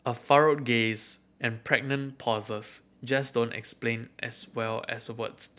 a furrowed gaze and pregnant pauses just don't explain as well as words do